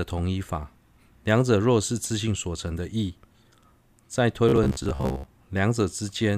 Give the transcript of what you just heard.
同一法。两者若是自信所成的意，在推论之后，两者之间。